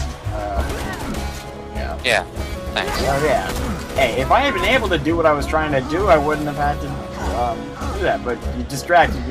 Uh, yeah. Yeah. Thanks. Oh yeah. Hey, if I had been able to do what I was trying to do, I wouldn't have had to um, do that. But you distracted